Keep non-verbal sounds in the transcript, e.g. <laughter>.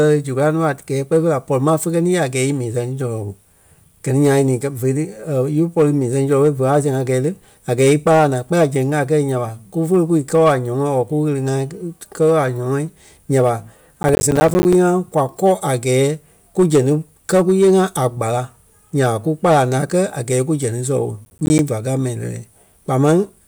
nɛlɛɛ zu kulai nɔ a gɛɛ kpɛni fêi la pɔri ma fé kɛ̀ ní ya a gɛɛ í mii sɛŋ zɔlɔ ɓo. Gɛ ni nyaŋ e ní kɛ̀ vé ti <hesitation> ífe pɔri mii sɛŋ zɔlɔ ɓo ve a sɛŋ a gɛɛ le. A gɛɛ íkpala a naa kpɛɛ la zɛŋ a kɛ nya ɓa kú folo kpîŋ kɔ a nyɔmɔɔ or kú ɣele ŋai kɛ a nyɔmɔɔ nya ɓa a kɛ̀ sɛŋ ta fe kúyee-ŋa kwa kɔ a gɛɛ ku zɛŋ ti kɛ́ kúyee-ŋa a kpala, nya ɓa kú kpálaŋ ŋai kɛ́ a gɛɛ kú zɛŋ ti sɔlɔ ɓo nyii va kɛ̀ a mɛni lɛlɛɛ. Kpaa máŋ